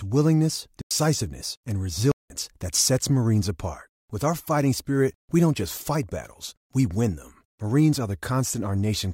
willingness, decisiveness, and resilience that sets Marines apart. With our fighting spirit, we don't just fight battles, we win them. Marines are the constant our nation